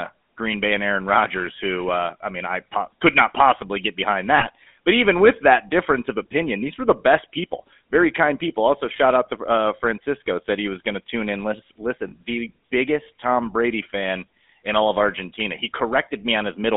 Green Bay and Aaron Rodgers. Who uh, I mean, I po- could not possibly get behind that. But even with that difference of opinion, these were the best people. Very kind people. Also, shout out to uh, Francisco. Said he was going to tune in. listen, the biggest Tom Brady fan in all of Argentina. He corrected me on his middle